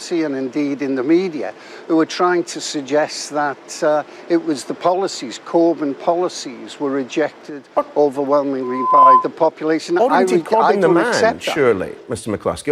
and indeed in the media who are trying to suggest that uh, it was the policies, Corbyn policies, were rejected overwhelmingly by the population. Or indeed Corbyn the man, surely, Mr McCluskey.